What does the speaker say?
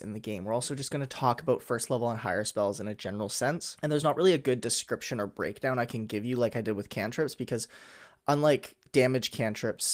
in the game. We're also just going to talk about first level and higher spells in a general sense. And there's not really a good description or breakdown I can give you like I did with cantrips because Unlike damage cantrips,